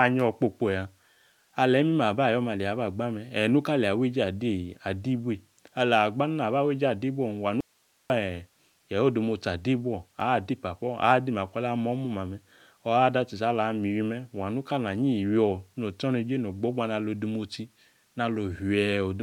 anyio kpo kpo ya. Eleeyi imime aba ayo me̱ aleeyi aba gba me̱ eeyi nu nka leeyi aba eeje adi bui Ala gba naba aweeje adi ibuo adi papo̱ adi makwa ala agamo omoma me̱ A ada tsitsi ala mi iywi me wanu kala anyi iywio̱ notsoneje no gbagba nalo odemotsi. Akeni